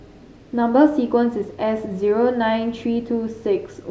number sequence is S zero nine three two six